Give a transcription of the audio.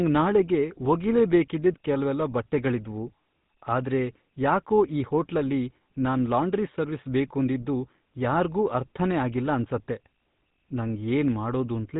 ನಾಳೆಗೆ ಒಗಿಲೇಬೇಕಿದ್ದಿದ್ ಕೆಲ್ವೆಲ್ಲ ಬಟ್ಟೆಗಳಿದ್ವು, ಆದ್ರೆ ಯಾಕೋ ಈ ಹೋಟ್ಲಲ್ಲಿ ನಾನ್ ಲಾಂಡ್ರಿ ಸರ್ವಿಸ್ ಬೇಕೂಂದಿದ್ದು ಯಾರ್ಗೂ ಅರ್ಥನೇ ಆಗಿಲ್ಲ ಅನ್ಸತ್ತೆ, ನಂಗ್ ಏನ್ ಮಾಡೋದೂಂತ್ಲೇ